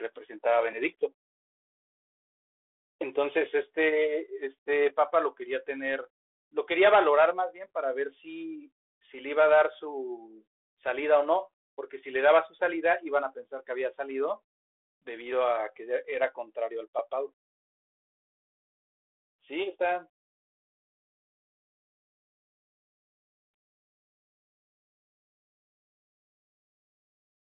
representaba Benedicto. Entonces, este, este papa lo quería tener, lo quería valorar más bien para ver si, si le iba a dar su salida o no, porque si le daba su salida, iban a pensar que había salido debido a que era contrario al papado. Sí, está,